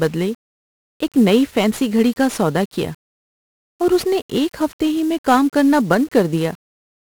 بدلے ایک نئی فینسی گھڑی کا سودا کیا اور اس نے ایک ہفتے ہی میں کام کرنا بند کر دیا